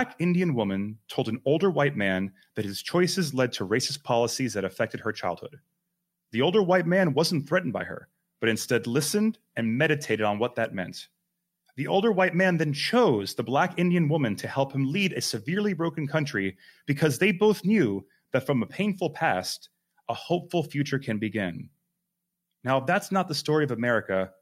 Indian woman told an older white man that his choices led to racist policies that affected her childhood. The older white man wasn't threatened by her, but instead listened and meditated on what that meant. The older white man then chose the black Indian woman to help him lead a severely broken country because they both knew that from a painful past, a hopeful future can begin. Now, if that's not the story of America,